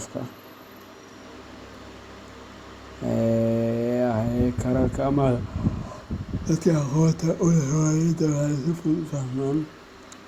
ah ee kaararka amaahda. Dadka aqoonta u leh maaliyadda waxay si fudud u fahmaan